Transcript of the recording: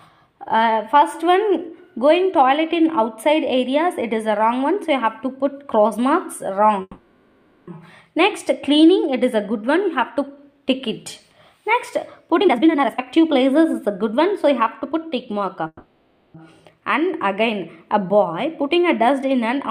uh, first one going toilet in outside areas it is a wrong one so you have to put cross marks wrong next cleaning it is a good one you have to tick it next putting dustbin in a respective places is a good one so you have to put tick mark and again a boy putting a dust in an